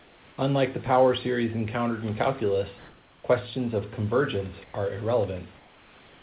Unlike the power series encountered in calculus, questions of convergence are irrelevant.